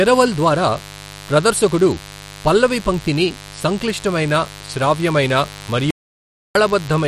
నిరవల్ ద్వారా, ప్రదర్శకుడు పల్లవి పంక్తిని సంక్లిష్టమైన శ్రావ్యమైన మరియు తాళబద్ధమైన